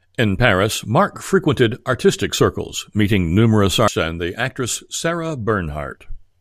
In Paris, Marc frequented artistic circles, meeting numerous artists and the actress Sarah Bernhardt.